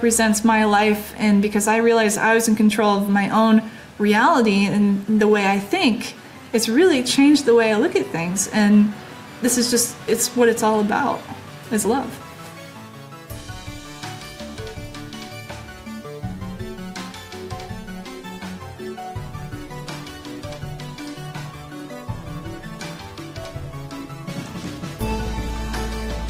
represents my life and because I realized I was in control of my own reality and the way I think. It's really changed the way I look at things. And this is just, it's what it's all about, is love.